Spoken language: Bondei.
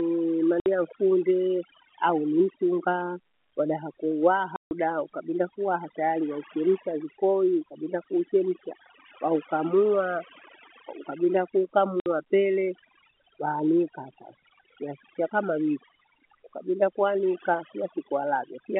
nii mani ya kunde au ni msunga wadaha kuhu waha udaa ukabinda kuwa hatayali wauchemsha vikoyi ukabinda kuichemsha waukamua, ukabinda kuukamua pele waanika sasa yasikia kama wiki. Ukabinda kuanika kiya siku walavyo, kiya